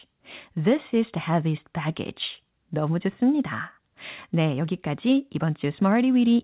This is the heaviest baggage. 너무 좋습니다. 네, 여기까지 이번 주 Smarty Weedy